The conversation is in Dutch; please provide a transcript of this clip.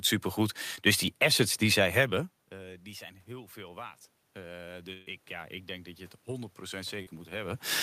het supergoed. Dus die assets die zij hebben, eh, die zijn heel veel waard. Eh, dus ik, ja, ik denk dat je het 100% zeker moet hebben.